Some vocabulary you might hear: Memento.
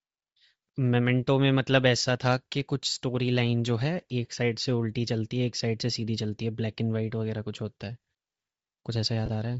Memento में मतलब ऐसा था कि कुछ स्टोरी लाइन जो है, एक साइड से उल्टी चलती है, एक साइड से सीधी चलती है, ब्लैक एंड व्हाइट वगैरह कुछ होता है। कुछ ऐसा याद आ रहा है?